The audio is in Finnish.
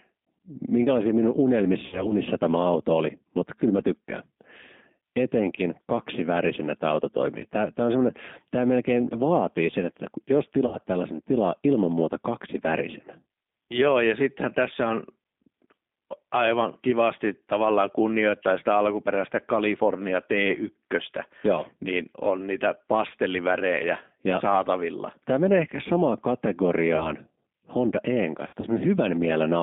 minkälaisia minun unelmissa unissa tämä auto oli, mutta kyllä mä tykkään. Etenkin kaksivärisenä tämä auto toimii. Tämä, tämä, on semmoinen, tämä melkein vaatii sen, että jos tilaat tällaisen, tilaa ilman muuta kaksivärisenä. Joo, ja sittenhän tässä on aivan kivasti tavallaan kunnioittaa sitä alkuperäistä California T1, Joo. niin on niitä pastellivärejä ja saatavilla. Tämä menee ehkä samaan kategoriaan Honda Een kanssa, tämä on hyvän mielen